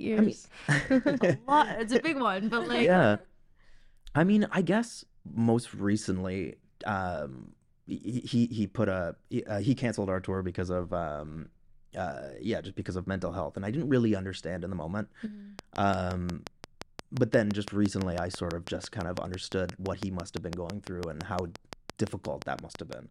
years. I mean, a lot. It's a big one, but like. Yeah. I mean, I guess most recently, um, he he put a uh, he canceled our tour because of um, uh, yeah, just because of mental health, and I didn't really understand in the moment. Mm-hmm. Um, but then just recently, I sort of just kind of understood what he must have been going through and how difficult that must have been.